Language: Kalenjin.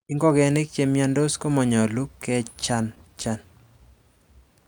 Ingogenik che miondos komonyolu kechanchan.